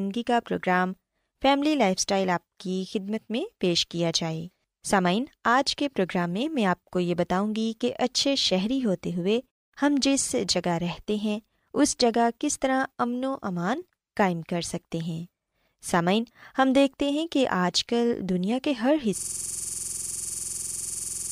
زندگی کا programme family life style آپ کی خدمت میں پیش کیا جائے سامعین آج کے پروگرام میں میں آپ کو یہ بتاؤں گی کہ اچھے شہری ہوتے ہوئے ہم جس جگہ رہتے ہیں اس جگہ کس طرح امن و امان قائم کر سکتے ہیں سامعین ہم دیکھتے ہیں کہ آج کل دنیا کے ہر حصے